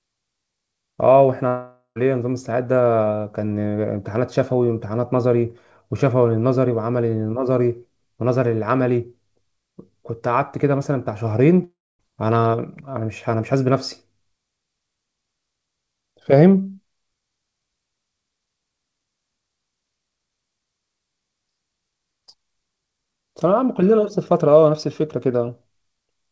اه واحنا الكليه نظام الساعات ده كان امتحانات شفوي وامتحانات نظري وشفوي للنظري وعملي للنظري ونظري للعملي كنت قعدت كده مثلا بتاع شهرين انا انا مش انا مش حاسس بنفسي فاهم ثانوية عامة كلنا نفس الفترة اه نفس الفكرة كده